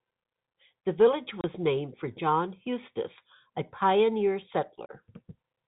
The village was named for John Hustis, a pioneer settler.